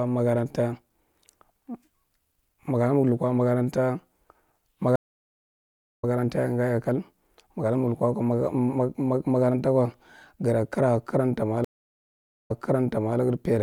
makaranta makarana makarana, makaranti makarant ra nga ye kal, makana mig lukwa akwa mag- mag- mag- aranta kwa, gada kara, karan ta mwa lagar